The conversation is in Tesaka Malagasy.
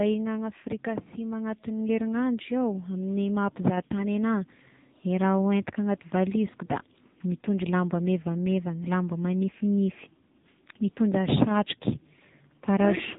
hivahigny any Afrika Asimo anatin'ny herinandro iaho amin'ny maha mpizahatagny anah, i raha hoentiko anaty valiziko da mitondra lamba maivamaivagna, lamba magnifignify, mitondra satroky, parasolo,